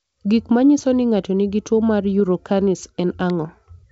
Gik manyiso ni ng'ato nigi tuwo mar Urocanase en ang'o?